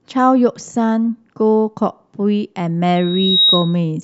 Chao Yoke San Goh Koh Pui and Mary Gomes